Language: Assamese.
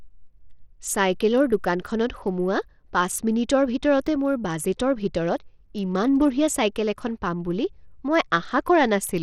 চাইকেলৰ দোকানখনত সোমোৱা পাঁচ মিনিটৰ ভিতৰতে মোৰ বাজেটৰ ভিতৰত ইমান বঢ়িয়া চাইকেল এখন পাম বুলি মই আশা কৰা নাছিলোঁ।